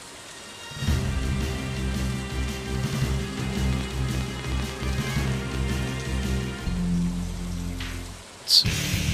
That's